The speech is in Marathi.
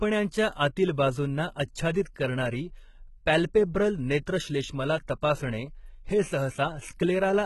पापण्यांच्या आतील बाजूंना आच्छादित करणारी पॅल्पेब्रल नेत्रश्लेष्मला तपासणे, हे सहसा स्क्लेराला